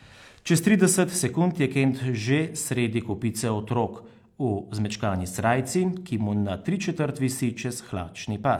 Čez trideset sekund je Kent že sredi kopice otrok, v zmečkani srajci, ki mu na tričetrt visi čez hlačni pas.